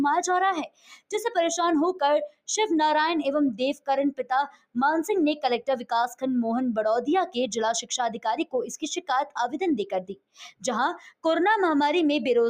घुमाया जा रहा है जिससे परेशान होकर शिव नारायण एवं देवकरण पिता मान मान सिंह ने कलेक्टर विकास खंड मोहन बड़ौदिया के जिला शिक्षा अधिकारी को इसकी शिकायत आवेदन देकर दी जहां कोरोना महामारी में